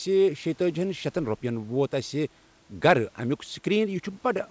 اسہِ شیٚیہِ تٲجیَن شٮ۪تَن رۄپیَن، ووت اسہِ گَرٕ اَمیُک سِکریٖن، یہ چھُ بڑٕ